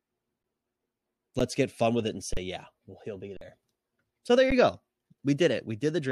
let's get fun with it and say, yeah, well, he'll be there. So there you go. We did it. We did the